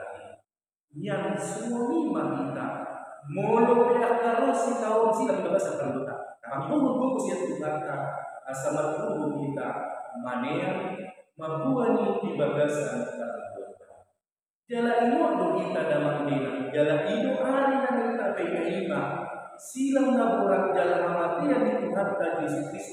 nangrai yang suami kita Mulu pihak si tahun silam 15 paling dota. Kapang idungun gugus ya tubata asama tubuh kita manea mabuani 15 paling dota. Jala ino do kita damang dina, jala ino ari na kita pengaima. Silang na burak jala amatian di Tuhan Yesus